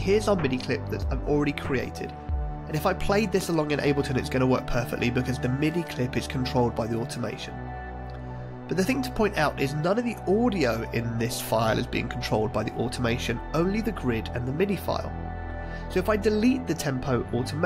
here's our MIDI clip that I've already created and if I played this along in Ableton it's going to work perfectly because the MIDI clip is controlled by the automation. But the thing to point out is none of the audio in this file is being controlled by the automation, only the grid and the MIDI file. So if I delete the tempo